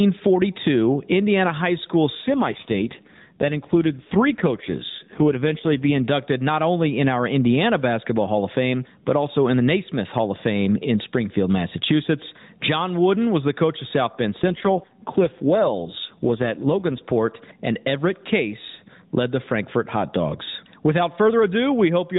1942 Indiana high school semi state that included three coaches who would eventually be inducted not only in our Indiana Basketball Hall of Fame, but also in the Naismith Hall of Fame in Springfield, Massachusetts. John Wooden was the coach of South Bend Central, Cliff Wells was at Logansport, and Everett Case led the Frankfort Hot Dogs. Without further ado, we hope